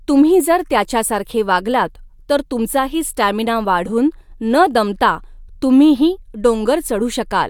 तुम्ही जर त्याच्या सारखे वागलात तर तुमचाही स्टॅमीना वाढून न दमता तुम्हीही डोंगर चढू शकाल.